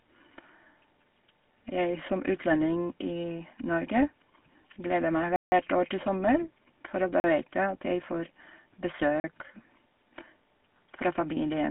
Jeg som utlending i Norge gleder meg hvert år til sommer, for at da vet jeg at jeg får besøk fra familien